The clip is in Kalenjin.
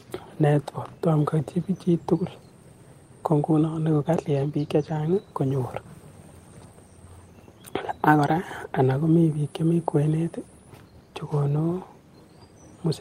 network tomo koit chitugul, ko nguno eku kali eng biik chechang konyor, ako kora anan komi biik chemi kwenet chekonu